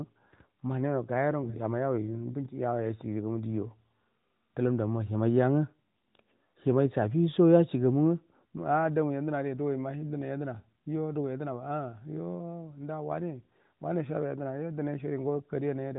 mahanai nau gai yoro nga yama yau yen bin yau ishiji ga tulam ndam ma yaha mai jan ngeyiha mai shafi so ngu yoshi ga mungu aa da mu yednari du goi maihi dunai yedna du goi yedna ba a yooo nda wanei? Wane so ya ba yedna yoo dune sori ngo kari anai ada